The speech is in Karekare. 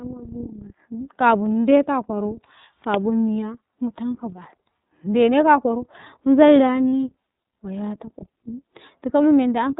kabin de ta kwaro kabun miya mu tanka baɗndeneka a kwaro munzan rani wayatako duka ma mendo amm ka